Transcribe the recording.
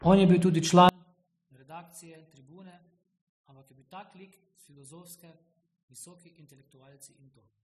On je bil tudi član redakcije Tribune, ampak je bil tak lik s Filozofske, visoki intelektualci in to.